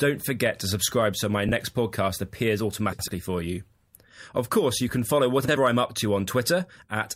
Don't forget to subscribe so my next podcast appears automatically for you. Of course, you can follow whatever I'm up to on Twitter at